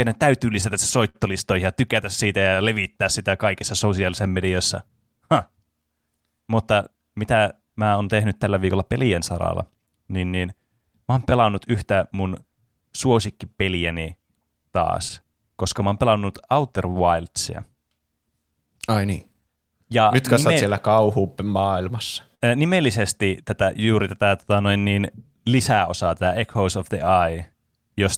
teidän täytyy lisätä se soittolistoihin ja tykätä siitä ja levittää sitä kaikissa sosiaalisessa mediassa. Huh. Mutta mitä mä oon tehnyt tällä viikolla pelien saralla, niin, niin mä oon pelannut yhtä mun suosikkipeliäni taas, koska mä oon pelannut Outer Wildsia. Ai niin. Ja Nyt nime- siellä maailmassa. Nimellisesti tätä, juuri tätä tota noin, niin Lisäosaa tämä Echoes of the Eye, josta